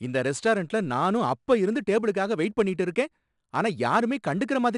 இந்த ரெஸ்டாரண்ட்ல நானும் அப்பா இருந்து டேபிளுக்காக வெயிட் பண்ணிக்கிட்டு இருக்கேன், ஆனா யாருமே கண்டுக்கற